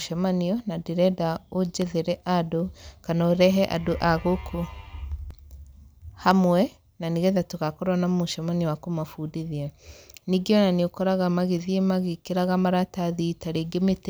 mũcemanio na ndĩrenda ũnjethere andũ kana ũrehe andũ a gũkũ hamwe na nĩgetha tũgakorwo na mũcemanio wa kũmabundithia. Ningĩ ona nĩ ũkoraga magĩthiĩ magĩĩkĩraga maratathi ta rĩngĩ mĩtĩ-inĩ